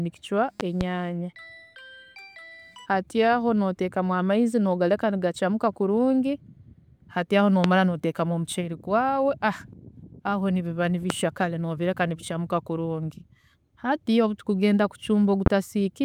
nikikucwa enyanya, hati aho noteekamu amaizi nogareka nigacamuka kurungi hati aho nomara noteekamu omuceeri gwawe, aho nibiba nibishya kare nobireka nibicamuka kurungi. Hati obu tukugenda kucumba ogutasiikire,